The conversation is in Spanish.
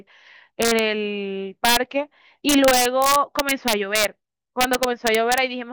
en el parque y luego comenzó a llover. Cuando comenzó a llover ahí dijimos